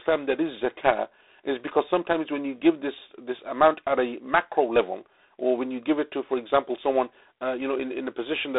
Islam that is zakah is because sometimes when you give this this amount at a macro level, or when you give it to, for example, someone uh, you know in, in a position